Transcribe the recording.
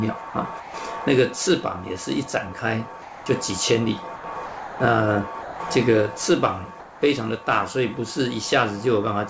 鸟啊，那个翅膀也是一展开就几千里，那这个翅膀非常的大，所以不是一下子就有办法